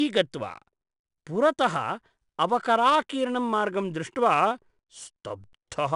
गत्वा पुरतः अवकराकीर्णं मार्गं दृष्ट्वा स्तब्धः